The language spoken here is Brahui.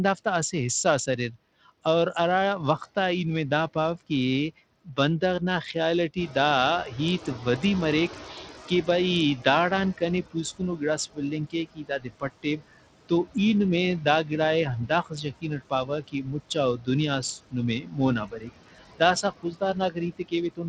ہندافتا اسہ حصہ ئس اریر۔ اور ہرا وختا ای نمے دا پاو کہ بندغ نا خیال ٹی دا ہیت ودی مریک کہ بھئی داڑان کنے پوسکنو گڑاس ملنگ کیک ای دادے پٹیو تو ای نمے دا گڑائے ہنداخس یقینٹ پاوہ کہ مُچا دنیاس نمے مونا بریک۔ داسہ خضدار نا اگر ہیتے کیو ایتون